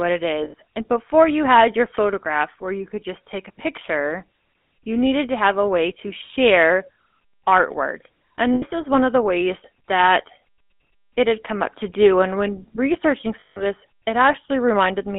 what it is. And before you had your photograph where you could just take a picture, you needed to have a way to share artwork. And this is one of the ways that it had come up to do. And when researching some this, it actually reminded me